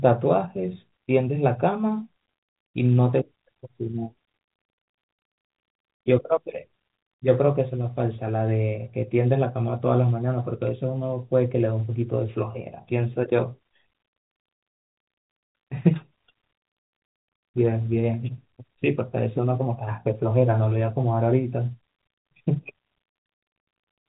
tatuajes, tiendes la cama y no te gusta cocinar. Yo creo que, yo creo que esa es la falsa, la de que tiendes la cama todas las mañanas, porque a veces uno puede que le da un poquito de flojera, pienso yo. Bien, bien. Sí, porque a veces uno como que, "Ah, qué flojera, no lo voy a acomodar ahorita.